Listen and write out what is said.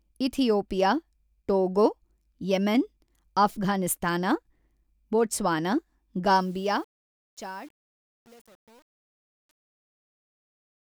Ethiopia, Togo, Yemen, Afghanistan, Botswana, Gambia, Chad, Lesotho, Nepal, ಭೂತಾನ್ನ